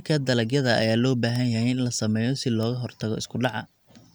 dalagyada ayaa loo baahan yahay in la sameeyo si looga hortago isku dhaca.